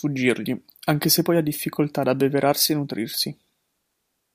sfuggirgli, anche se poi ha difficoltà ad abbeverarsi e nutrirsi.